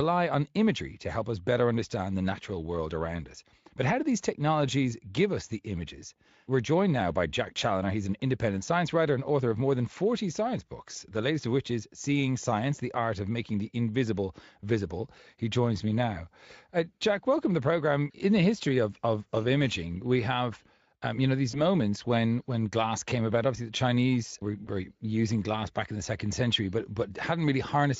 rely on imagery to help us better understand the natural world around us. But how do these technologies give us the images? We're joined now by Jack Challoner. He's an independent science writer and author of more than 40 science books, the latest of which is Seeing Science, the Art of Making the Invisible Visible. He joins me now. Uh, Jack, welcome to the program. In the history of, of, of imaging, we have um, you know these moments when when glass came about obviously the chinese were, were, using glass back in the second century but but hadn't really harnessed